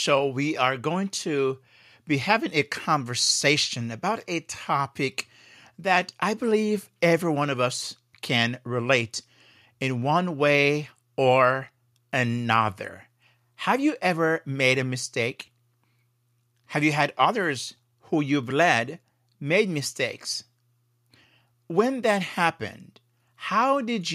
show, we are going to be having a conversation about a topic that I believe every one of us can relate in one way or another. Have you ever made a mistake? Have you had others who you've led made mistakes? When that happened, how did